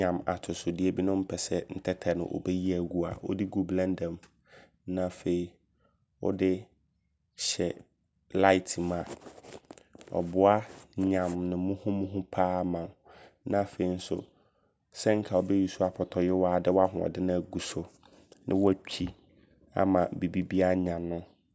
atosodeɛ bi ne wompɛsɛ ntɛtɛ no wobɛyi agu a, wode gu blender mu. Na afei wode hyɛ light mu a ɔboa yam no muhumuhu paa ma wo. Na afei nso sɛ nka wobɛ use apɔtɔyowa de w'ahoɔdene agu so ne watwi ama bibibiaa ayam no.